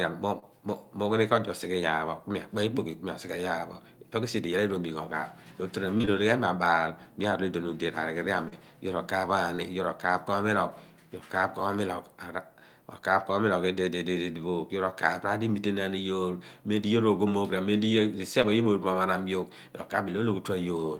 ghain miughini kodi okpe ikopki osighe iyaar pho bin iyaal ayoor omiigh oghaaph bin torobo a mem di ologhiam abaal di mi arool ude ra righiri ami yoor rokaaph ghan ni komilogh idid id ooh ku yoor okaaph raar di imiteenaan iyoor mem di yoor oghomoogh sien yoor mo rubo omanam yoor rokaaph ghan mi ilo ologho otu ayoor